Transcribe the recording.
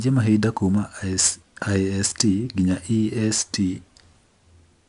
mahinda kuuma ist nginya e. s. t.